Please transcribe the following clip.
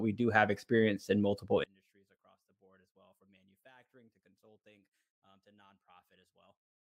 we do have experience in multiple industries across the board as well, from manufacturing to consulting um, to nonprofit as well.